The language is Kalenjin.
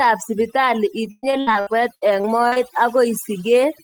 ab sipitali itinye lakwet eng moet akoi siket.